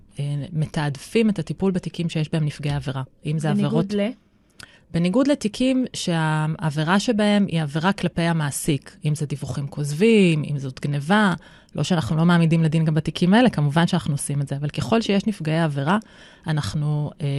אה, מתעדפים את הטיפול בתיקים שיש בהם נפגעי עבירה. אם זה עבירות... בניגוד ל? בניגוד לתיקים שהעבירה שבהם היא עבירה כלפי המעסיק, אם זה דיווחים כוזבים, אם זאת גניבה, לא שאנחנו לא מעמידים לדין גם בתיקים האלה, כמובן שאנחנו עושים את זה, אבל ככל שיש נפגעי עבירה, אנחנו אה,